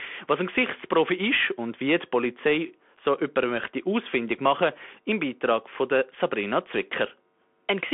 Was ein Gesichtsprofi ist und wie die Polizei so jemanden ausfindig machen, möchte, im Beitrag von Sabrina Zwicker. Ein